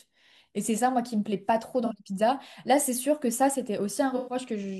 Et c'est ça, moi, qui me plaît pas trop dans les pizzas. Là, c'est sûr que ça, c'était aussi un reproche que